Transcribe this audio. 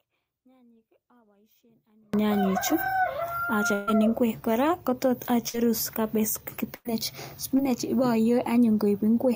nyanyichu achopen ingwek kora kotot acheru spinach, spinech ko ayoe anyun koek ingwek,